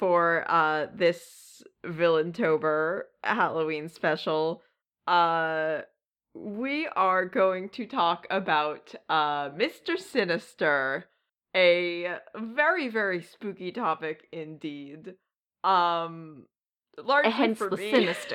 for uh this Villain Tober Halloween special, uh we are going to talk about uh Mr. Sinister, a very very spooky topic indeed. Um large for the me, sinister.